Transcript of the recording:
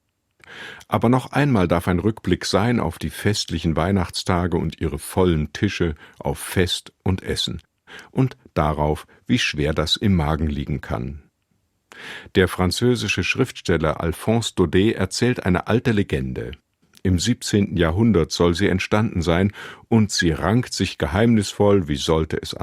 Aber noch einmal darf ein Rückblick sein auf die festlichen Weihnachtstage und ihre vollen Tische, auf Fest und Essen und darauf, wie schwer das im Magen liegen kann. Der französische Schriftsteller Alphonse Daudet erzählt eine alte Legende. Im 17. Jahrhundert soll sie entstanden sein, und sie rankt sich geheimnisvoll, wie sollte es